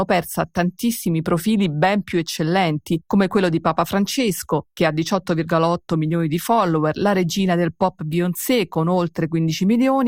persa tantissimi profili ben più eccellenti, come quello di Papa Francesco, che ha 18,8 milioni di follower, la regina del pop Beyoncé con oltre 15 milioni